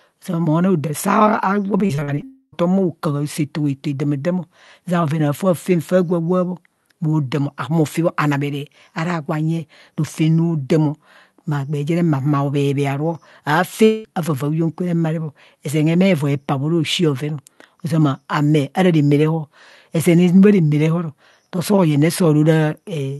mo nang odam sao wap izam ani, hotom mo hokaha saa to adamadam o. Nzia bhoven afen fa wap ọ bho damọ, ahumo fe bho anamere ara gwa nye, rofem rodam egbee je re ma humo aobhebhee aru. aafen avavaa huyeng kuwe re ma rep ọ ezen hemevai epaa bho oroshi bhoven ọ, ozama ame ara rạmạ reho, ezen anuu bha rama rehoro nto soo yeng ne re sọọ ro raa,